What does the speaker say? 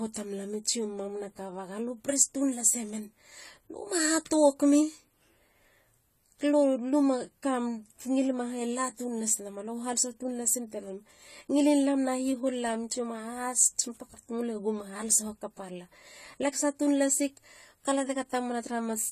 tamlam i tsiom. mamana ka galue press tun lase men. luma hatwok mi lue ngilima ha e la tun lasina te lanama. ngilin lam na hihol lam tsiom ats moto car tam lue gum hahaloso hakapa lala. lakasa tun lasig. kalatega tamana tara